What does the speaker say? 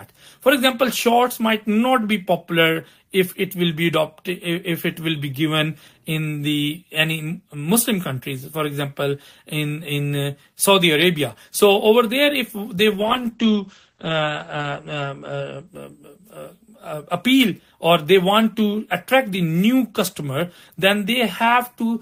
that. For example, shorts might not be popular if it will be adopted, if it will be given in the any Muslim countries, for example, in in uh, Saudi Arabia. So over there, if they want to uh uh, um, uh, uh, uh, appeal or they want to attract the new customer, then they have to